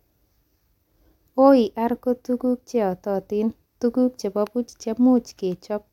OER ko tuguk cheyototin, tuguk chebo boch chemuch kechob